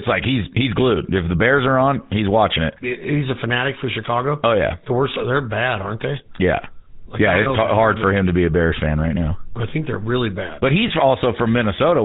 like he's he's glued. If the Bears are on, he's watching it. He's a fanatic for Chicago. Oh yeah, the worst. They're bad, aren't they? Yeah, like, yeah, it's hard sure. for him to be a Bears fan right now. I think they're really bad. But he's also from Minnesota,